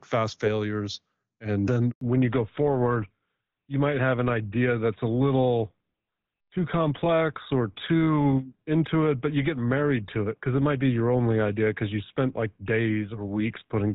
fast failures. And then when you go forward, you might have an idea that's a little too complex or too into it, but you get married to it because it might be your only idea because you spent like days or weeks putting